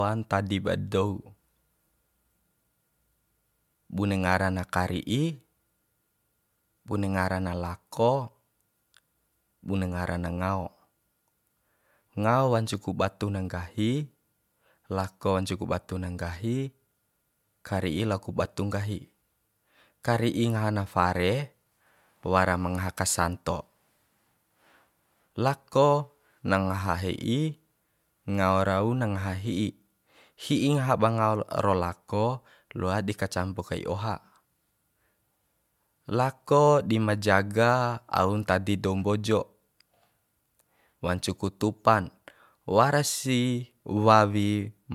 loan ntadi ba dou bune ngara na kari'i bune ngara na lako bune ngara na ngao, ngao wancu ku batu na nggahi lako wancu ku batu na nggahi kari'i lao ku batu nggahi kari'i ngaha na fare wara ma ngaha kasanto lako na ngaha he'i ngao rau na ngaha hi'i hi'i ngaha ba ngao ro lako loa di kacampo kai oha lako dima jaga au ntadi dou mbojo wancu ku tupan wara si wawi